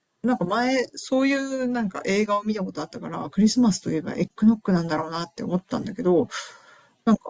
なんか前、そういうなんか映画を見たことあったから、クリスマスといえばエッグノックなんだろうなって思ったんだけど、なんか、